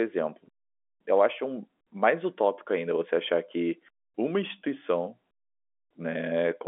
exemplo, eu acho um, mais utópico ainda você achar que uma instituição né,